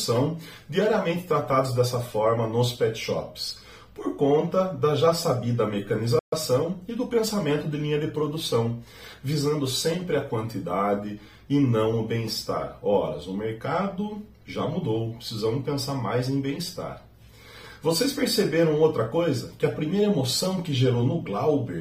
são diariamente tratados dessa forma nos pet shops? Por conta da já sabida mecanização e do pensamento de linha de produção, visando sempre a quantidade e não o bem-estar. Ora, o mercado já mudou, precisamos pensar mais em bem-estar. Vocês perceberam outra coisa? Que a primeira emoção que gerou no Glauber